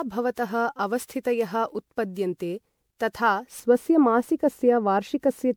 भवतः अवस्थितयः उत्पद्यन्ते, तथा स्वस्य मासिकस्य वार्षिकस्य